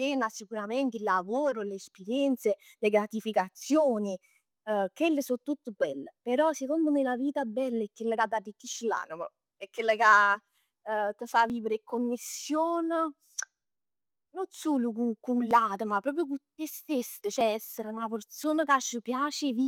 Piena sicuramente, il lavoro, l'esperienze, le gratificazioni, chell so tutte belle, però secondo me 'na vita bella è chellallà ca t'arricchisce l'anema. È chella ca t'fa vivere 'e commission, nun sul cu cu l'ate, ma proprio cu te stess. Ceh 'a essere 'na persona ca c' piace a